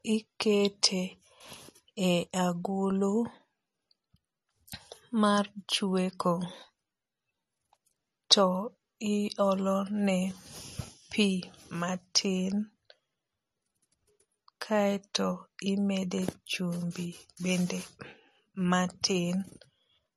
ikete e agulu mar chweko. To iolone pii matin kaeto imede chumbi bende matin